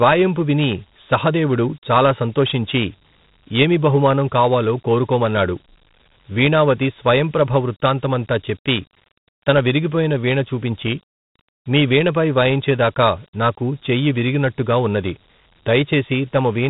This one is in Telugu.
వాయింపు విని సహదేవుడు చాలా సంతోషించి ఏమి బహుమానం కావాలో కోరుకోమన్నాడు, వీణావతి స్వయంప్రభ వృత్తాంతమంతా చెప్పి తన విరిగిపోయిన వీణ చూపించి మీ వీణపై వాయించేదాక నాకు చెయ్యివిరిగినట్టుగా ఉన్నది, దయచేసి తమ వీణ